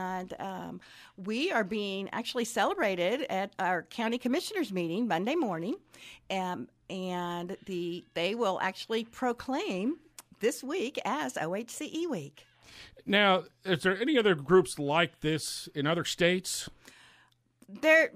um, we are being actually celebrated at our county commissioners meeting Monday morning. Um, and the they will actually proclaim this week as OHCE week. Now, is there any other groups like this in other states? There,